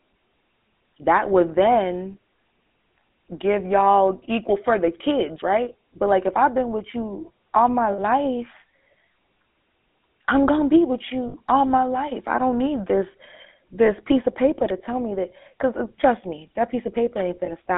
That would then give y'all equal for the kids, right? But like if I've been with you all my life, I'm going to be with you all my life. I don't need this this piece of paper to tell me that cuz uh, trust me, that piece of paper ain't going to stop